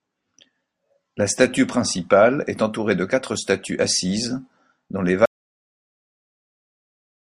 La statue principale est entourée de quatre statues assises, dont les